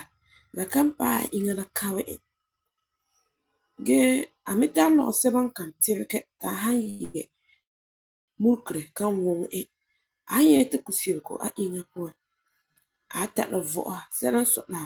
la kan paɛ a inya kabɛ e. Gee a mi tara lɔgeseba n kan tɛbege ti a san nyɛ murigere kan wɔŋɛ e, a san nyɛta kusebego a inya la puan a wan tana vo'osa sɛka n sɔi la